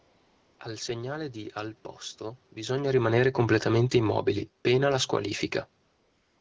Al segnale di "Al posto" bisogna rimanere completamente immobili, pena la squalifica.